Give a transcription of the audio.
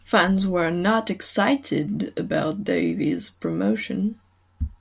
Fans were not excited about Davie's promotion.